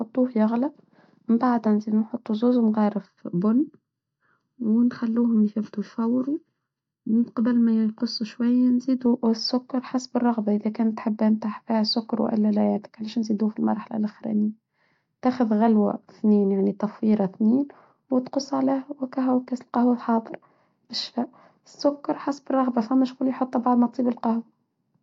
نحطوه في غلى من بعد نزيد نحطو زوز ونغيره في بون ونخلوهم يفتوح فور من قبل ما يقصوا شوية نزيدو السكر حسب الرغبة إذا كانت حبان تحبها سكر أو ألا لا يعدك علشان نزيدوه في المرحلة الأخرى تاخذ غلوة اثنين يعني تفويرها اثنين وتقص عليه وكهوة وكاس القهوة الحاضر السكر حسب الرغبة فما شغول يحطه بعد ما تطيب القهوة.